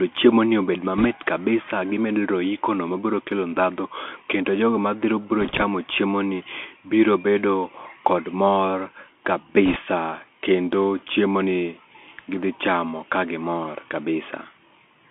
chiemo ni obed mamit kabisa gimedo royco no mabiro kelo ndhadhu kendo jogo mabiro chamo chiemo ni biro bedo kod mor kabisa. Kendo chiemo ni gidhi chamo ka gimor kabisa.